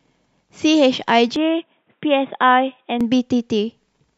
C H I J P S I and B T T